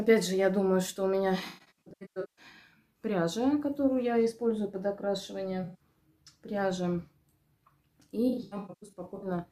Опять же, я думаю, что у меня подойдет пряжа, которую я использую под окрашивание пряжи. И я могу спокойно